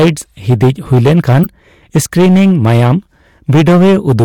ᱦᱤᱫᱤᱡ ᱦᱩᱭ ᱞᱮᱱᱠᱷᱟᱱ ᱥᱠᱨᱤᱱᱤᱝ ᱢᱟᱭᱟᱢ ᱵᱤᱰᱟᱹᱣᱮ ᱩᱫᱩᱜᱟ